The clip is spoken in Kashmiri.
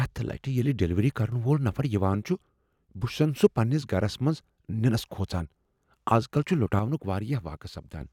پرٛیتھ لٹہِ ییٚلہ ڈلیوری کرن وول نفر یوان چٗھ ، بہ چھسن سُہ پنٛنس گرس منٛز ننس كھوژان ۔ از کل چھ لٗٹاونٕكہِ وارِیاہ واقعہ سپدان ۔